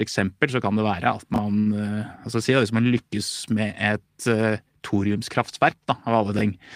eksempel så kan det være at man eh, altså si Hvis man lykkes med et eh, thoriumskraftverk, da, av alle ting,